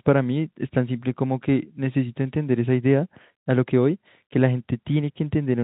para mí es tan simple como que necesito entender esa idea a lo que voy que la gente tiene que entender